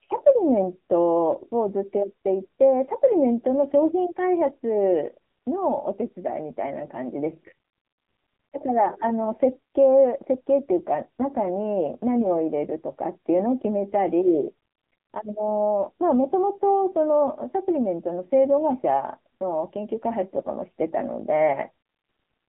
サプリメントをずっとやっていて、サプリメントの商品開発のお手伝いみたいな感じです。だから、あの、設計、設計っていうか、中に何を入れるとかっていうのを決めたり、あの、まあ、もともと、その、サプリメントの製造会社の研究開発とかもしてたので、